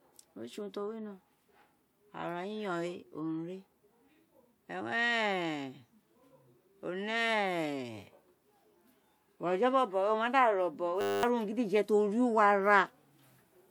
ene, arayiyor éè owen re o, ira bobo ti o o jolo ri wo ara